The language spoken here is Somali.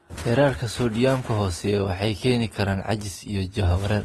Heerarka soodhiyamka hooseeya waxay keeni karaan caajis iyo jahawareer.